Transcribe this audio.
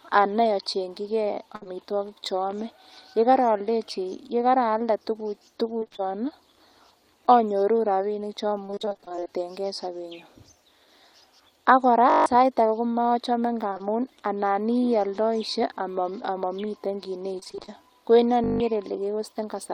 anai ichengyike omitwokik choome, yekorooldechi yekaalde tukuchon anyoru rabinik chomuche itoreteng'e en sobenyin, ak kora sait akee komochome amun anan ialdoishe amomiten kiit nesiche ko inoni ikere ilee kewesten